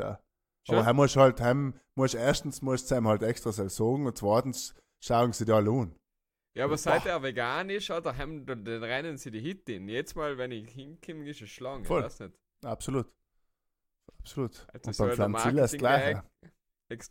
ja. Schon? Aber heim musst halt, heim musst, erstens musst du es halt extra selber sagen und zweitens schauen sie dir alle an. Ja, aber seit Boah. er vegan ist, hat er haben, den rennen sie die Hit in. Jetzt mal, wenn ich hinkomme, ist es Schlange. Voll. Weiß nicht. Absolut. Absolut. Also und beim Pflanzilla ist gleich.